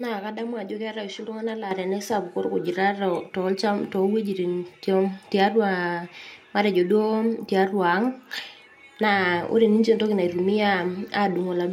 naa keetae oshi iltung'ana naa tenesapuku orkujita tiatua ang naa ore enkoki naitumia adungie